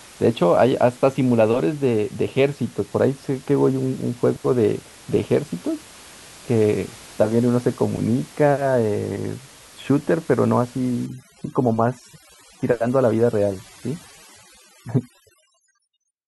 De hecho, hay hasta simuladores de, de ejércitos. Por ahí sé que voy un, un juego de, de ejércitos que también uno se comunica, eh, shooter, pero no así, sí, como más tirando a la vida real, ¿sí?